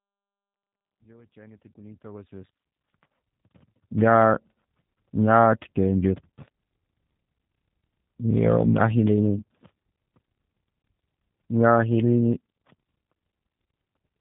yuũ čenî tûkuliĩ togusi, ñaa, ñaa-ã keyindi, yo ña hiliyini, ña-ã hiliyinî